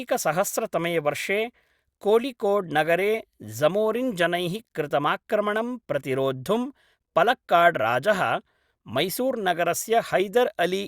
वर्षे कोळिकोड्नगरे जमोरिन्जनैः कृतमाक्रमणं प्रतिरोद्धुं पलक्कडराजः मैसूर्नगरस्य हैदर् अली